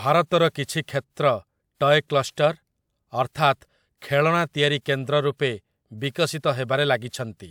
ଭାରତର କିଛି କ୍ଷେତ୍ର ଟୟ୍ କ୍ଲଷ୍ଟର, ଅର୍ଥାତ୍‌ ଖେଳଣା ତିଆରି କେନ୍ଦ୍ର ରୂପେ ବିକଶିତ ହେବାରେ ଲାଗିଛନ୍ତି ।